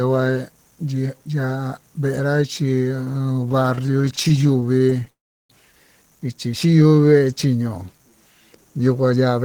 Yo'o kua ñee ña'a pera chí barrio chí uu ve'e ichi xhiuu ve'e chiñon ñonró ña'a vee